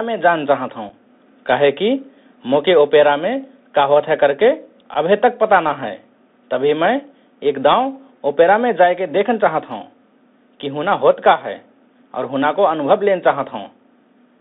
जान चाहत हओं । काहेकि मोके ओपेरामे का होत हए अभए तक पता ना हए । तभि मए एक दाओं ओपेरामे जाएके देखन चाहत हओं कि हुना होत का हए और हुनाको अनुभव लेन चाहत हओं ।